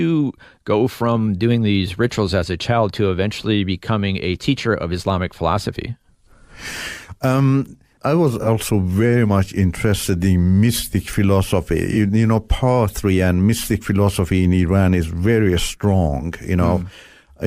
you go from doing these rituals as a child to eventually becoming a teacher of Islamic philosophy? Um, I was also very much interested in mystic philosophy. You, you, know, poetry and mystic philosophy in Iran is very strong, you know. Mm